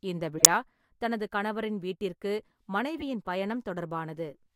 இந்த விழா தனது கணவரின் வீட்டிற்கு மனைவியின் பயணம் தொடர்பானது.